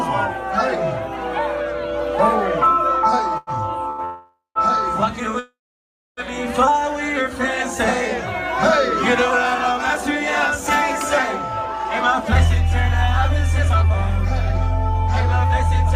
fly your friends, hey. hey. You know that I'm master, yeah, I'm saying, say. And my flesh it turned to heaven since I'm born. And my turned